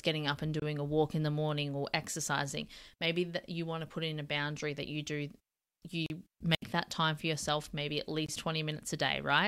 getting up and doing a walk in the morning or exercising, maybe that you want to put in a boundary that you do you make that time for yourself, maybe at least 20 minutes a day, right?